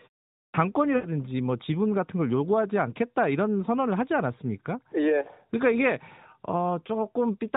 당권이라든지 뭐 지분 같은 걸 요구하지 않겠다 이런 선언을 하지 않았습니까? 예. 그러니까 이게 어 조금 삐딱한